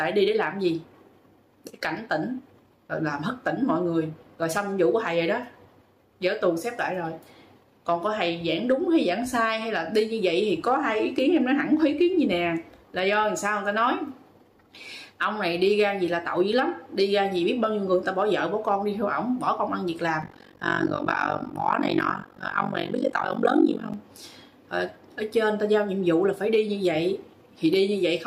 tại đi để làm gì để cảnh tỉnh rồi làm hất tỉnh mọi người rồi xong nhiệm vụ của thầy vậy đó dở tuồng xếp lại rồi còn có thầy giảng đúng hay giảng sai hay là đi như vậy thì có hai ý kiến em nói hẳn có ý kiến gì nè là do làm sao người ta nói ông này đi ra gì là tội dữ lắm đi ra gì biết bao nhiêu người ta bỏ vợ bỏ con đi theo ổng bỏ công ăn việc làm à, rồi bà bỏ này nọ à, ông này biết cái tội ông lớn gì không à, ở trên ta giao nhiệm vụ là phải đi như vậy thì đi như vậy